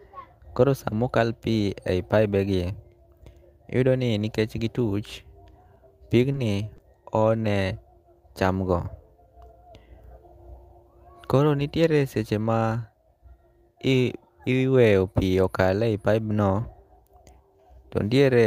Koro sama okal pi eyi pibe gi, iyudo ni nikech gituch, pig ni o ne cham go. Koro nitiere seche ma iweyo pi okale e pibe no, to nitiere